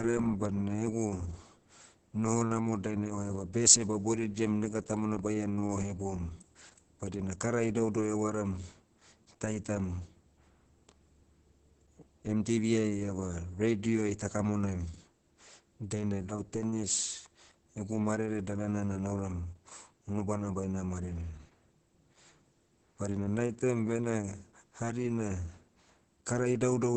bakarem badna egu, noho namo dainai o eva bese ba boridiam nega tamona baia noho hebom. Badina kara idauidau evaram, taitam, emtv ai ieva radio ai takamonaim. Dainai lau ten years, egu marere dalana na nauram, unubana baina marere. Badina naitaiam bene, hari na, kara idaudau